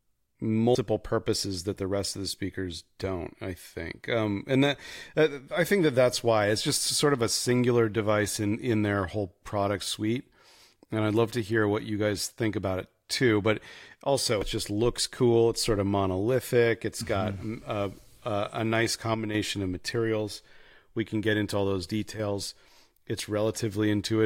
multiple purposes that the rest of the speakers don't i think um, and that uh, i think that that's why it's just sort of a singular device in in their whole product suite and i'd love to hear what you guys think about it too but also just looks cool it's sort of monolithic it's got a, mm-hmm. a, uh, uh, a nice combination of materials we can get into all those details it's relatively intuitive